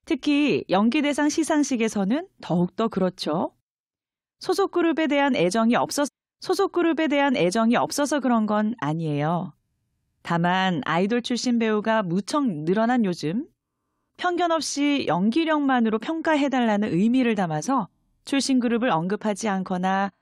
특히 연기대상 시상식에서는 더욱더 그렇죠. 소속 그룹에 대한 애정이 없어서 그런 건 아니에요. 다만 아이돌 출신 배우가 무척 늘어난 요즘 편견 없이 연기력만으로 평가해달라는 의미를 담아서 출신 그룹을 언급하지 않거나